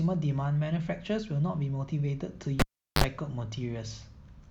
demand manufacturers will not be motivated to use recycled materials